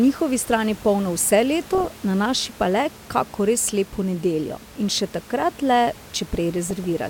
njihovi strani polno vse leto, na naši pa le kako res lepo nedeljo, in še takrat le, če prej rezervirate!